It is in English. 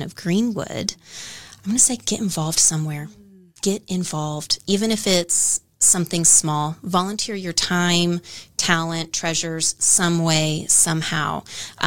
of Greenwood, I'm going to say get involved somewhere. Get involved, even if it's something small. Volunteer your time, talent, treasures, some way, somehow.